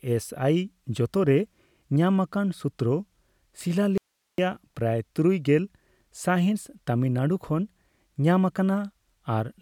ᱮᱥᱹᱟᱭ ᱡᱚᱛᱚᱨᱮ ᱧᱟᱢᱟᱠᱟᱱ ᱥᱩᱛᱨᱟᱼᱥᱤᱞᱟᱹᱞᱤᱯᱤ ᱨᱮᱭᱟᱜ ᱯᱨᱟᱭ ᱛᱩᱨᱩᱭ ᱜᱮᱞ ᱥᱟᱭᱦᱤᱸᱥ ᱛᱟᱢᱤᱞᱱᱟᱹᱲᱩ ᱠᱷᱚᱱ ᱧᱟᱢ ᱟᱠᱟᱱᱟ, ᱟᱨ